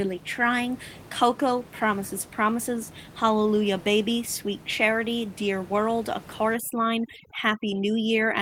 Really Trying, Coco, Promises, Promises, Hallelujah Baby, Sweet Charity, Dear World, A Chorus Line, Happy New Year, and